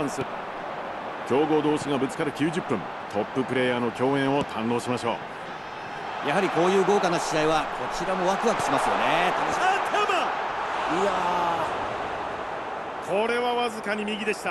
ンス強豪同士がぶつかる90分トッププレーヤーの共演を堪能しましょうやはりこういう豪華な試合はこちらもワクワクしますよね頭いやこれはわずかに右でし